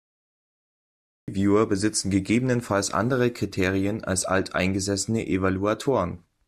Reviewer besitzen ggf. andere Kriterien als alteingesessene Evaluatoren.